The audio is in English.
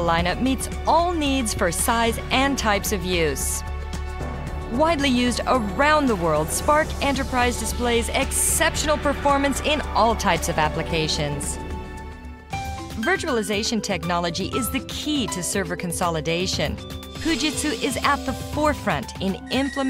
lineup meets all needs for size and types of use. Widely used around the world, SPARC Enterprise displays exceptional performance in all types of applications. Virtualization technology is the key to server consolidation. Fujitsu is at the forefront in implementing